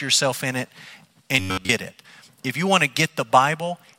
yourself in it, and you'll get it. If you want to get the Bible,